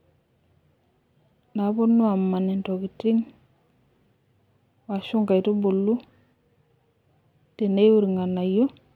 naapuonu aaman intokitin ashu inkaitubulu teneiu ilng'anayio